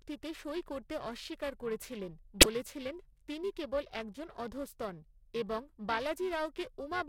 চুক্তিতে সই করতে অস্বীকার করেছিলেন, বলেছিলেন, তিনি কেবল একজন অধস্তন, এবং বালাজী রাওকে উমাবাঈয়ের